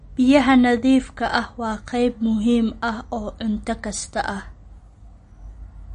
Biyaha nadiifka ah waa qayb muhiim ah oo cunto kasta ah.